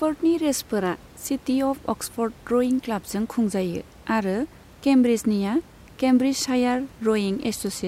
अक्सफ'र्डनि रेसफोरा city of Oxford रयिं क्लाबजों खुंजायो आरो केम्ब्रिजनिया केम्ब्रिजशायार रयिं